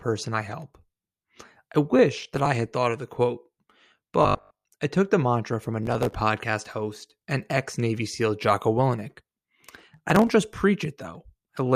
person I help. I wish that I had thought of the quote, but I took the mantra from another podcast host and ex Navy SEAL Jocko Willink. I don't just preach it though, I live